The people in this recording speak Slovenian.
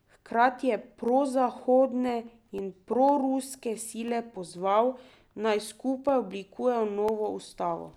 Hkrati je prozahodne in proruske sile pozval, naj skupaj oblikujejo novo ustavo.